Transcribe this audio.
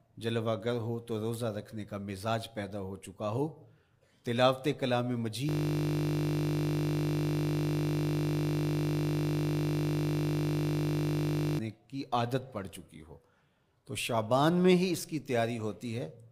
जलवागर हो तो रोज़ा रखने का मिजाज पैदा हो चुका हो तिलावत कलाम मजीद लाने की आदत पड़ चुकी हो तो शाबान में ही इसकी तैयारी होती है